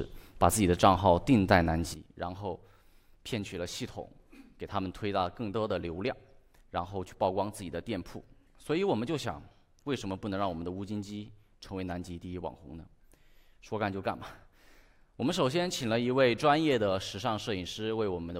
把自己的账号定在南极，然后骗取了系统，给他们推到更多的流量。然后去曝光自己的店铺，所以我们就想，为什么不能让我们的乌金鸡成为南极第一网红呢？说干就干嘛！我们首先请了一位专业的时尚摄影师为我们的